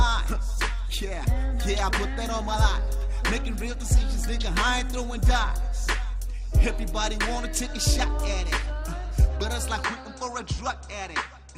eyes. yeah, yeah, I put that on my life. Making real decisions, nigga, I ain't throwing dice. Everybody wanna take a shot at it. but it's like waiting for a drug addict.